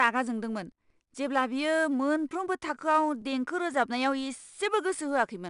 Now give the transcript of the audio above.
रागा जोंदोंमोन, जेब्ला बियो मोनफ्रोमबो थाखोआव देंखो रोजाबनायाव एसेबो गोसो होआखैमोन!